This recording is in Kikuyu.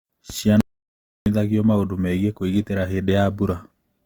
Ciana ciathomithagio maũndũ megiĩ kwĩgitĩra hĩndĩ ya mbura.